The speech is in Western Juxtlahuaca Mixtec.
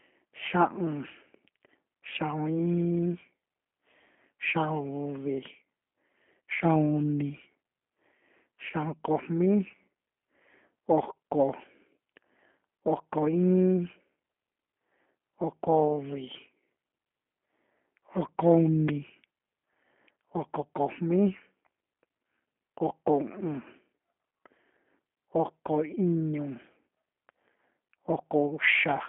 xia'un, xia'un iin, xia'un uvi, xia'un uni, xia'un komi, oko, oko iin, oko uvi, oko uni, oko komi, oko u'un, oko iñu, oko uxa,